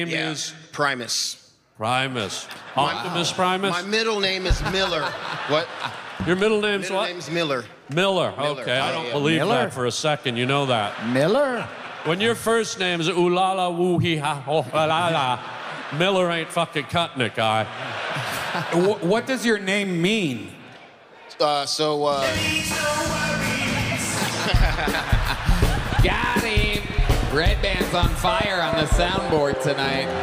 yeah, is Primus. Primus. Optimus wow. Primus. My middle name is Miller. what? Your middle name's middle what? name's Miller. Miller. Okay, I, I don't believe Miller. that for a second. You know that. Miller. When your first name is Ulala Woo Hee Ha Miller ain't fucking cutting it, guy. what does your name mean? Uh, so. Uh... Got him. Red Band's on fire on the soundboard tonight.